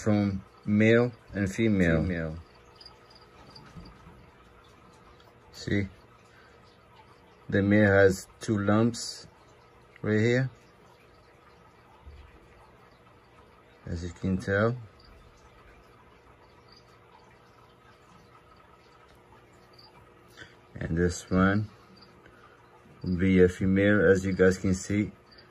from male and female. See? The male has two lumps right here. As you can tell. And this one will be a female as you guys can see.